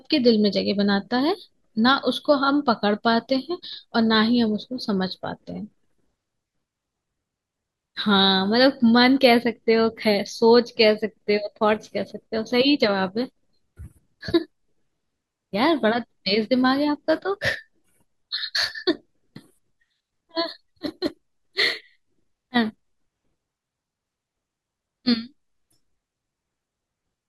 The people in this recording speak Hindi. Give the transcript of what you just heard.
दिल में जगह बनाता है ना उसको हम पकड़ पाते हैं और ना ही हम उसको समझ पाते हैं हाँ मतलब मन कह सकते हो खै, सोच कह सकते हो थॉट्स कह सकते हो सही जवाब है यार बड़ा तेज दिमाग है आपका तो हाँ, हम्म